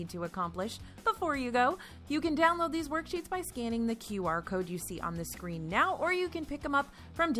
to accomplish before you go. You can download these worksheets by scanning the QR code you see on the screen now, or you can pick them up from